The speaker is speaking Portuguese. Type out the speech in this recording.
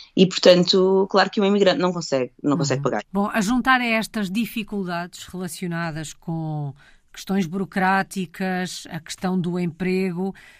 E, portanto, claro que um imigrante não consegue, não uhum. consegue pagar. Bom, a juntar a estas dificuldades relacionadas com questões burocráticas, a questão do emprego,